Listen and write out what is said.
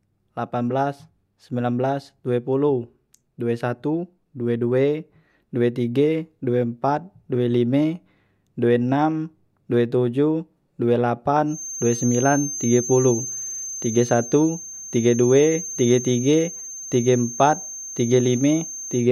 lapan belas, sembilan belas, due poloh, due satu, due due, due tige, due empat, due lime, due enam, due tojoh, due lapan, due sembilan, tige poloh, tige satu, tige due, tige tige, tige empat, tige lime, tige